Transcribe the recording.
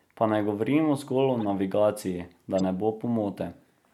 Pa ne govorimo zgolj o navigaciji, da ne bo pomote.